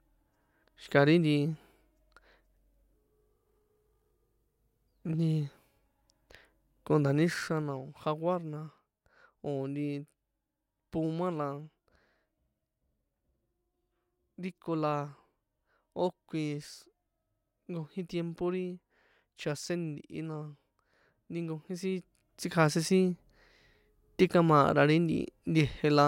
xi̱kari nti, nti konda̱níxra na, o̱ jaguar na, o̱ nti puma na, ri ko la ó kui ss nkojin tiempo ri chjaseni ntihi, na ti nkojín sin tsikjasin sin ti cámara ri nti nte̱je̱, la